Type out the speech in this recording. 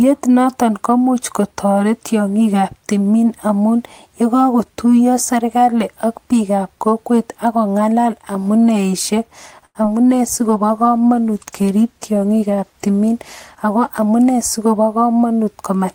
noton komuch kotoret tiongi'ikab timiin amun, ye kogotuiyon serikali ak biikab kokwet agong'alal amuneishek, amunee sikobo komanut kerib tiong'ikab timiin ago amunee sikobo komanut ko mat